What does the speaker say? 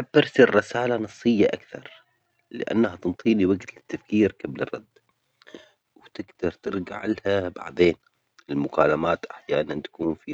تفضل إجراء مكالمة هاتفية أم إرسال رسالة نصية؟